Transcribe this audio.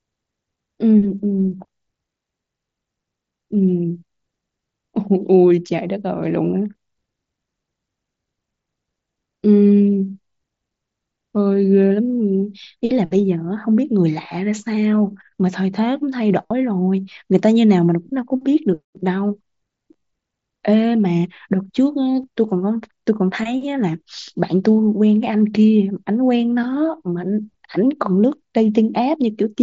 ừ ừ ừ ôi ôi, trời đất ơi luôn á ừ ôi ghê lắm ý là bây giờ á, không biết người lạ ra sao mà thời thế cũng thay đổi rồi người ta như nào mình cũng đâu có biết được đâu Ê mà đợt trước á, tôi còn có tôi còn thấy á là bạn tôi quen cái anh kia, ảnh quen nó mà ảnh ảnh còn lướt dating app như kiểu